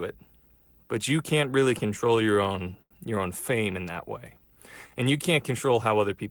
it. But you can't really control your own your own fame in that way. And you can't control how other people